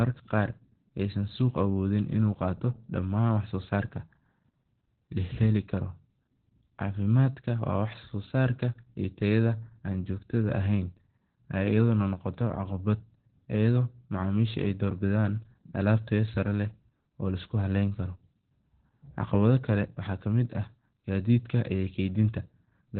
caqawado kale waxaa kamiid ah gadidka